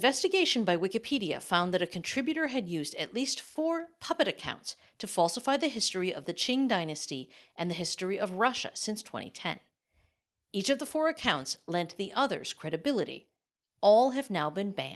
investigation by Wikipedia found that a contributor had used at least four puppet accounts to falsify the history of the Qing dynasty and the history of Russia since 2010. Each of the four accounts lent the others credibility. All have now been banned